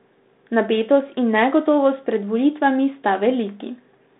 Napetost in negotovost pred volitvami sta veliki.